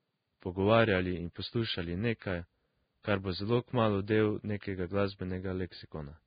pogovarjali in poslušali nekaj, kar bo zelo kmalu del nekega glasbenega leksikona.